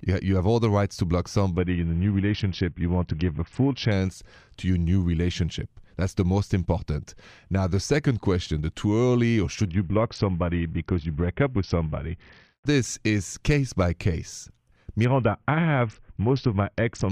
you have all the rights to block somebody in a new relationship. You want to give a full chance to your new relationship. That's the most important. Now, the second question the too early, or should you block somebody because you break up with somebody? This is case by case. Miranda, I have most of my ex on